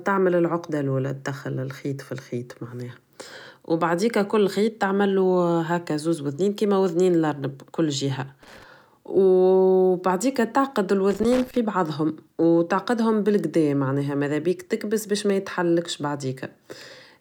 تعمل العقدة الاولة تدخل الخيط فالخيط معناها و بعديكا كل خيط تعملو هكا زوج ودنين كيما ودنين الارنب كل جهة و بعديكا تعقد الودنين في بعضهم و تعقدهم بالڨدا معناها مدابيك تكبس بش مايتحلكش بعديكا